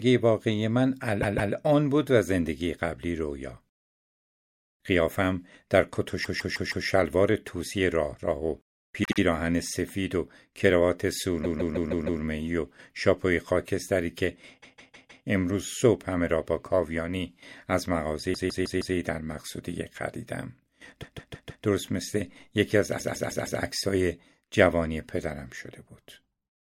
واقعی من الان بود و زندگی قبلی رویا. قیافم در کت و شلوار توسی راه راه و پیراهن سفید و کروات سورمه‌ای و شاپوی خاکستری که امروز صبح همه را با کاویانی از مغازه‌ای در مقصودی خریدم. درست مثل یکی از عکسای جوانی پدرم شده بود.